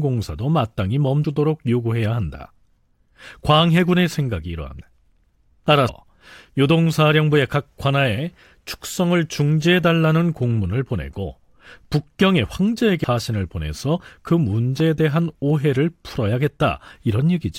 축성공사도 마땅히 멈추도록 요구해야 한다. 광해군의 생각이 이러합니다. 따라서 요동사령부의 각 관하에 축성을 중지해달라는 공문을 보내고 북경의 황제에게도 사신을 보내서 그 문제에 대한 오해를 풀어야겠다 이런 얘기죠.